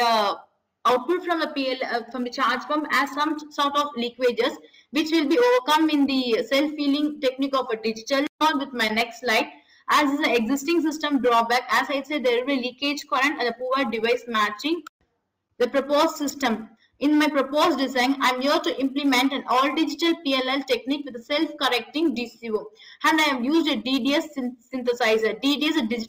the output from the PL uh, from the charge pump has some sort of leakages which will be overcome in the self-healing technique of a digital on with my next slide as is an existing system drawback as I said there will be leakage current and a poor device matching the proposed system in my proposed design, I am here to implement an all-digital PLL technique with a self-correcting DCO. And I have used a DDS synthesizer. DDS is a digital,